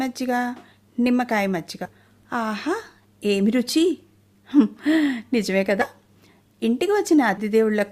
మజ్జిగ నిమ్మకాయ మజ్జిగ ఆహా ఏమి రుచి నిజమే కదా ఇంటికి వచ్చిన అతిథి దేవుళ్ళకు